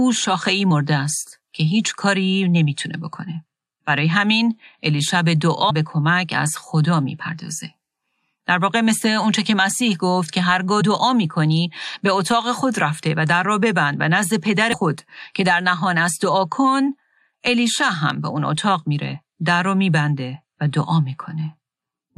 شاخه ای مرده است که هیچ کاری نمیتونه بکنه. برای همین الیشا به دعا طلب کمک از خدا میپردازه. در واقع مثل اونچه که مسیح گفت که هرگاه دعا میکنی به اتاق خود رفته و در را ببند و نزد پدر خود که در نهان است دعا کن الیشا هم به اون اتاق میره در را میبنده و دعا میکنه